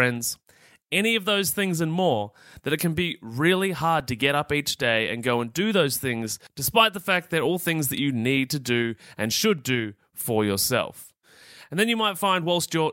friends, any of those things and more, that it can be really hard to get up each day and go and do those things, despite the fact they're all things that you need to do and should do for yourself. And then you might find whilst you're